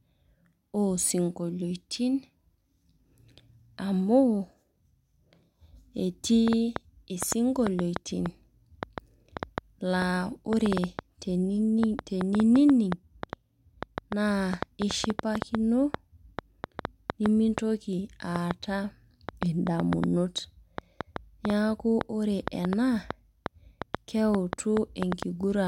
osinkoliotin. amu etii sinkoliotin naa tenining, nishipakino, nemintoki aata damunot .neeku ore ena keutu enkiguran.